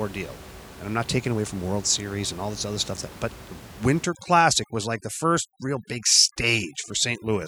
ordeal. And I'm not taking away from World Series and all this other stuff, that, but the Winter Classic was like the first real big stage for St. Louis